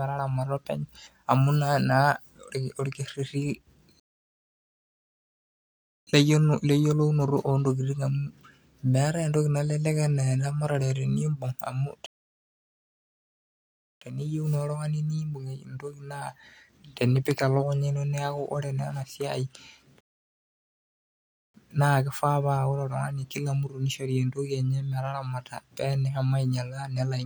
metaramata openy, amu naa orkerrerri leyiolounoto ontokiting amu meetae entoki nalelek enaa eramatare teniibung' amu teniyieu naa oltung'ani nibung' entoki naa tenipik elukunya ino neeku ore naa enasiai naa kifaa pa ore oltung'ani kila mtu nishori entoki enye metaramata peneshomo ainyalaa ninyalaa